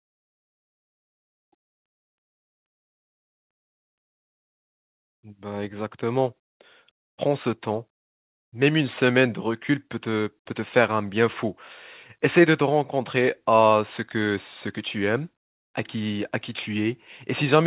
Bah exactement. Prends ce temps, même une semaine de recul peut te, peut te faire un bien fou. Essaye de te rencontrer à ce que, ce que tu aimes, à qui, à qui tu es. Et si jamais